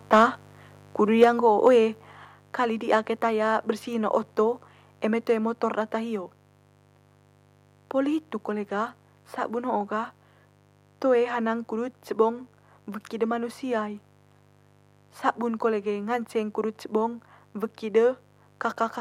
lata kudu di'a nggo oe kali di'a keta bersi'n oto eme toe motor data hio. Poli hitu kole gah sabun ho'o gah toe hanang kudut cebong weki de manusia i, sabun kole ge nganceng kudut cebong weki de kaka